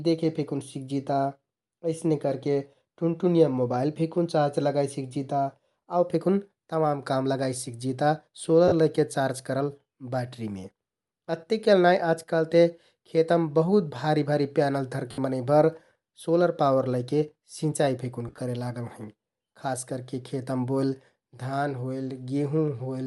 देखे फेकुन सिकजिता । अइसने करके टुनटुनियाँ मोबाइल फेकुन चार्ज लगाइ सिकजिता आउ फेकुन तमान काम लगाइ सिकजिता सोलर लैके चार्ज करल बाट्रिमे । अत्तेकेल नाइ आजकाल ते खेतम बहुत भारि भारि प्यानल धरके मनैंभर सोलर पावर लैके सिंचाइ फेकुन करे लागल हैं । खास करके खेतम बोइल धान होइल, गेंहु होइल,